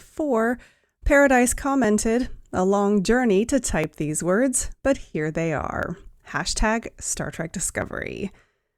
4, Paradise commented, A long journey to type these words, but here they are. Hashtag Star Trek Discovery.